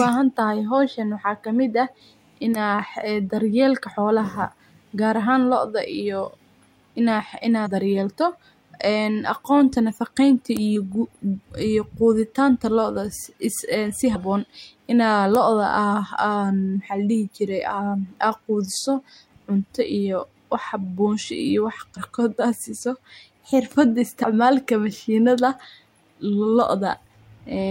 bahantahay waxa kamid eh , daryelka holaha .Waxyaabaha dabiiciga ah sida uumiga cayayaanka, cayayaanka duurjoogta ah, ama cuntooyinka dabiiciga ah ee ka hortaga locda ayaa ah hab fiican oo loo xakameeyo locda.